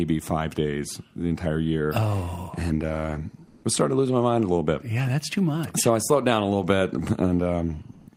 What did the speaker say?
five days the entire year. Oh. And uh, was starting to lose my mind a little bit. Yeah, that's too much. So I slowed down a little bit. And, um,